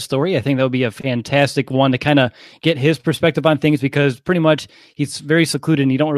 story. I think that would be a fantastic one to kind of get his perspective on things because pretty much he's very secluded and you don't